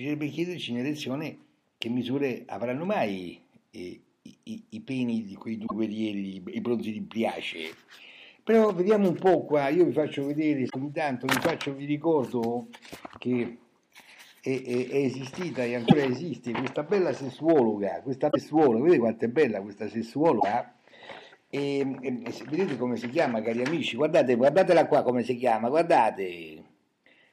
bisognerebbe chiederci in elezione che misure avranno mai eh, i, i, i peni di quei guerrieri, i bronzi di Briace. Però vediamo un po' qua, io vi faccio vedere, ogni tanto vi, faccio, vi ricordo che è, è, è, esistita e ancora esiste questa bella sessuologa, questa sessuologa, vedete quanto è bella questa sessuologa? E, e, vedete come si chiama, cari amici? Guardate, guardatela qua come si chiama, guardate.